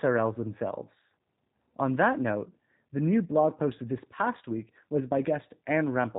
SRLs themselves. On that note, the new blog post this past week was by guest Anne Rempel